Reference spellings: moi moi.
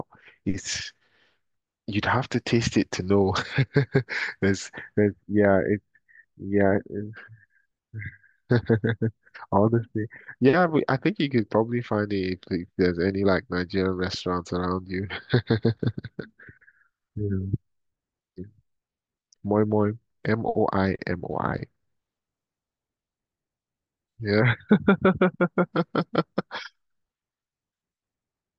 it's you'd have to taste it to know. There's, there's, yeah, it, yeah, it- honestly, yeah. We, I think you could probably find it if, if there's any like Nigerian restaurants around you. Yeah. Moi moi, M O I M O I. Yeah.